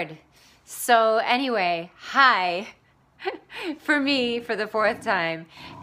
So anyway, hi for me for the fourth time